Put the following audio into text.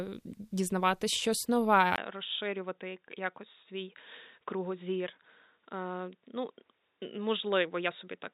дізнавати щось нове, розширювати якось свій кругозір. Е, ну, можливо, я собі так